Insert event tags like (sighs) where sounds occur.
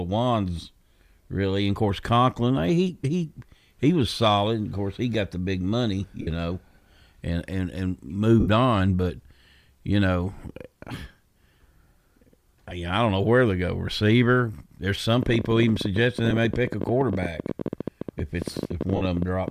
Lewan's really, and of course Conklin. He he he was solid. And of course, he got the big money, you know, and and and moved on. But you know, (sighs) I don't know where they go receiver. There's some people even suggesting they may pick a quarterback if it's if one of them drops